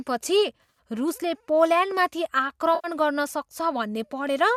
रुसले पोल्यान्डमाथि आक्रमण गर्न सक्छ भन्ने पढेर